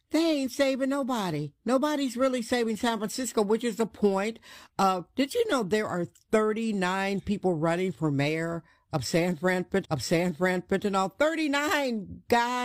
they ain't saving nobody. Nobody's really saving San Francisco, which is the point. Of did you know there are 39 people running for mayor of San Fran fentanyl? 39 guys,